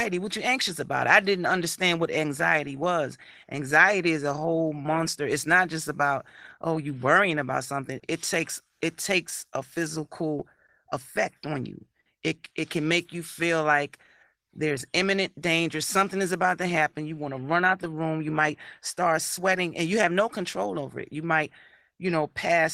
what you anxious about? I didn't understand what anxiety was. Anxiety is a whole monster. It's not just about, oh, you worrying about something. It takes it takes a physical effect on you. It it can make you feel like there's imminent danger. Something is about to happen. You want to run out the room. You might start sweating and you have no control over it. You might, you know, pass